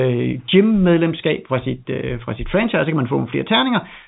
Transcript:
øh, gym-medlemskab fra sit, øh, fra sit franchise, så kan man få nogle flere terninger.